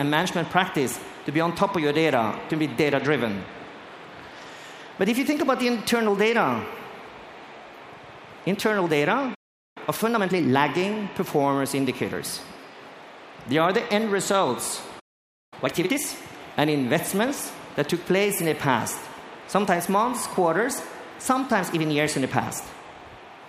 and management practice to be on top of your data, to be data-driven. But if you think about the internal data, internal data are fundamentally lagging performance indicators. They are the end results of activities and investments that took place in the past, sometimes months, quarters, sometimes even years in the past.